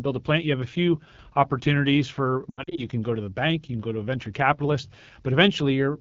build a plant, you have a few opportunities for money. You can go to the bank, you can go to a venture capitalist, but eventually you're